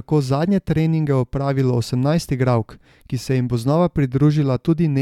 tako zadnje treninge opravilo osemnajst igralk, ki se jim bo znova pridružila tudi